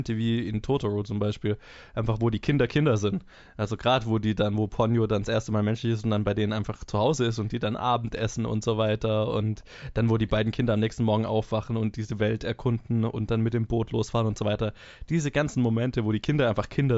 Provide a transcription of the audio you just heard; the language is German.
wie in Totoro zum Beispiel. Einfach, wo die Kinder Kinder sind. Also gerade, wo die dann, wo Ponyo dann das erste Mal menschlich ist und dann bei denen einfach zu Hause ist und die dann Abend essen und so weiter. Und dann, wo die beiden Kinder am nächsten Morgen aufwachen und diese Welt erkunden und dann mit dem Boot losfahren und so weiter. Diese ganzen Momente, wo die Kinder einfach Kinder